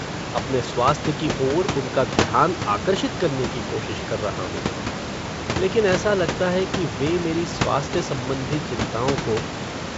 अपने स्वास्थ्य की ओर उनका ध्यान आकर्षित करने की कोशिश कर रहा हूँ लेकिन ऐसा लगता है कि वे मेरी स्वास्थ्य संबंधी चिंताओं को